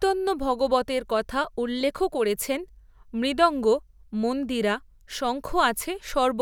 চৈতন্যভাগবতের কথা উল্লেখও করেছেন, মৃদঙ্গ, মন্দিরা, শঙ্খ আছে সর্ব